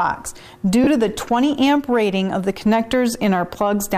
box due to the 20 amp rating of the connectors in our plugs down